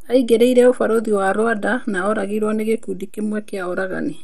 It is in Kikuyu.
Aingĩrĩre ũbarũthĩ wa Rwanda na oragĩrwo nĩ gĩkundĩ kĩmwe kĩa oragani.